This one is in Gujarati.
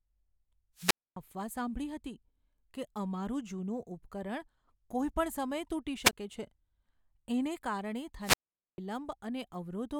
અફવા સાંભળી હતી કે અમારું જૂનું ઉપકરણ કોઈપણ સમયે તૂટી શકે છે. એને કારણે વિલંબ અને અવરોધો